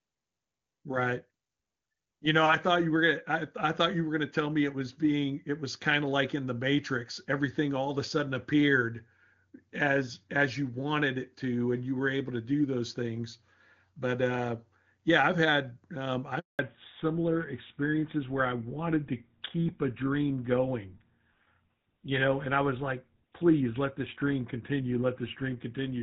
Right. You know, I thought you were gonna I, I thought you were gonna tell me it was being it was kind of like in the Matrix, everything all of a sudden appeared as as you wanted it to, and you were able to do those things. But uh, yeah, I've had um, I've had similar experiences where I wanted to keep a dream going, you know, and I was like, please let this dream continue, let this dream continue.